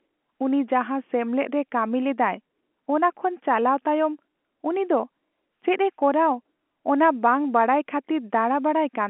ᱩᱱᱤ ᱡᱟᱦᱟᱸ ᱥᱮᱢᱞᱮᱫ ᱨᱮ ᱠᱟᱹᱢᱤ ᱞᱮᱫᱟᱭ, ᱚᱱᱟ ᱠᱷᱚᱱ ᱪᱟᱞᱟᱣ ᱛᱟᱭᱚᱢ, ᱩᱱᱤ ᱫᱚ ᱪᱮᱫ ᱮ ᱠᱚᱨᱟᱣ ᱚᱱᱟ ᱵᱟᱝ ᱵᱟᱰᱟᱭ ᱠᱷᱟᱹᱛᱤᱨ ᱫᱟᱲᱟᱵᱟᱲᱟᱭ ᱠᱟᱱ